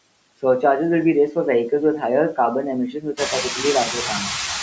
surcharges will be raised for vehicles with higher carbon eMissions which are typically larger cars